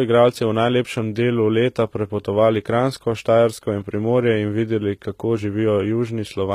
igralci v najlepšem delu leta prepotovali Kranjsko , Štajersko in Primorje in videli kako živijo južni